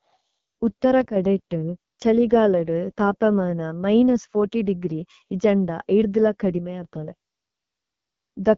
ഉത്തര കദേത്തു, ഛലിഗ അലദു, തപമന മിനുസ് ദേഗ്രീ ഇജന്ദ ഏര്ദില കദിമ യ പല।